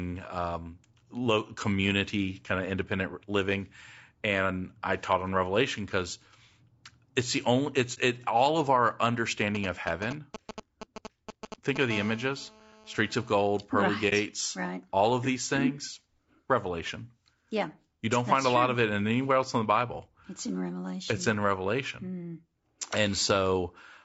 um, low community kind of independent living, and I taught on Revelation because it's the only it's it all of our understanding of heaven. Think of the images: streets of gold, pearly right, gates, right. all of these things. Revelation. Yeah, you don't find a true. lot of it in anywhere else in the Bible. It's in Revelation. It's in Revelation, mm. and so